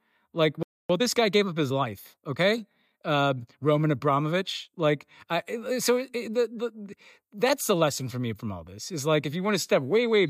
like, well, this guy gave up his life, okay? Uh, Roman Abramovich, like, I, so it, the, the, that's the lesson for me from all this is like, if you want to step way, way